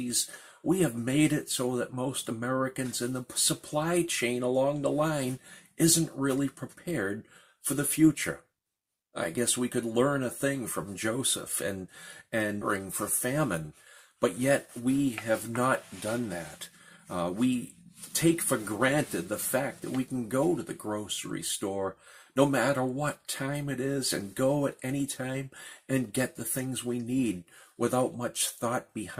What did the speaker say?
we have made it so that most Americans in the supply chain along the line isn't really prepared for the future. I guess we could learn a thing from Joseph and and preparing for famine, but yet we have not done that. Uh, we take for granted the fact that we can go to the grocery store no matter what time it is and go at any time and get the things we need without much thought behind